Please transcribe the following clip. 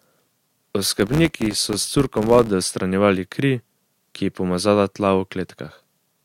Oskrbniki so s curkom vode odstranjevali kri, ki je pomazala tla v kletkah.